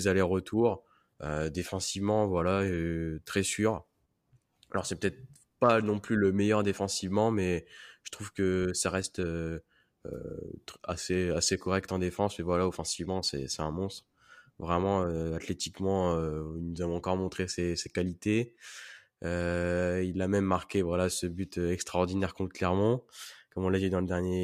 allers-retours. Euh, défensivement, voilà, euh, très sûr. Alors c'est peut-être pas non plus le meilleur défensivement, mais je trouve que ça reste euh, euh assez assez correct en défense. Mais voilà, offensivement, c'est c'est un monstre. Vraiment, euh, athlétiquement, nous avons encore montré ses, ses qualités. il a même marqué voilà ce but extraordinaire contre Clermont, comme on l'a dit dans le dernier